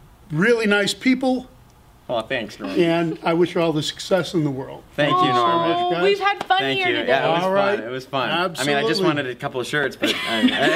really nice people. Oh, thanks, Norman. And I wish you all the success in the world. Thank oh, you, Norman. We've had fun Thank here you. today. Yeah, it was all right. fun. It was fun. Absolutely. I mean, I just wanted a couple of shirts, but I, mean, I